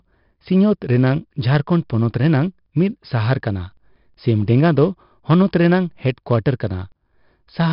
ᱥᱤᱧᱚᱛ ᱨᱮᱱᱟᱜ ᱡᱷᱟᱨᱠᱷᱚᱸᱰ ᱯᱚᱱᱚᱛ ᱨᱮᱱᱟᱜ ᱢᱤᱫ ᱥᱟᱦᱚᱨ ᱠᱟᱱᱟ ᱾ ᱥᱤᱢᱰᱮᱜᱟ ᱫᱚ ᱦᱚᱱᱚᱛ ᱨᱮᱱᱟᱜ ᱦᱮᱰᱠᱩᱣᱟᱴᱚᱨ ᱠᱟᱱᱟ ᱾ ᱥᱟᱦᱚᱨ